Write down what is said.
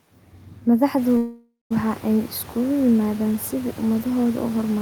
Madaxdu waxa ay isugu yimaaddeen sidii ay ummadahooda u horumarin